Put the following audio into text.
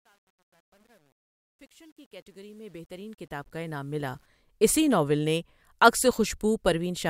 سال دو ہزار پندرہ میں فکشن کی کیٹگری میں بہترین کتاب کا انعام ملا، اسی ناول نے عکس خوشبو پروین